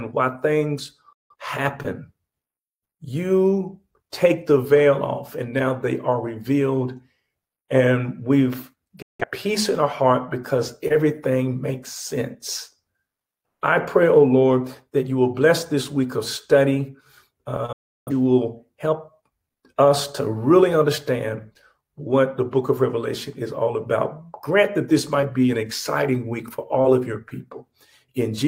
why things happen, you take the veil off and now they are revealed. And we've got peace in our heart because everything makes sense. I pray, oh Lord, that you will bless this week of study, uh, you will help us to really understand what the book of Revelation is all about grant that this might be an exciting week for all of your people. In